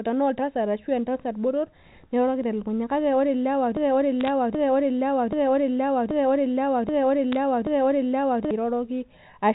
etasat ,tenaa oltasat naa telukunya iroroki, kake ore ilewa irorokisho